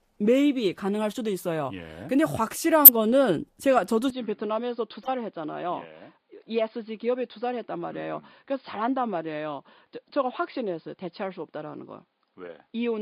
매입이 가능할 수도 있어요. 예. 근데 확실한 거는 제가 저도 지금 음. 베트남에서 음. 투자를 했잖아요. 예. ESG 기업에 투자를 했단 말이에요. 음. 그래서 잘한단 말이에요. 저, 가 확신했어요. 대체할 수 없다라는 걸. 왜? 이유는